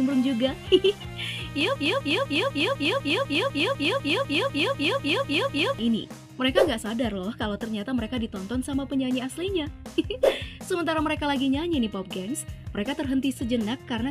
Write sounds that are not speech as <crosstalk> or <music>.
nimbrung juga. <laughs> Yup, ini. Mereka gak sadar loh kalau ternyata mereka ditonton sama penyanyi aslinya. <laughs> Sementara mereka lagi nyanyi nih Pop Gangs, mereka terhenti sejenak karena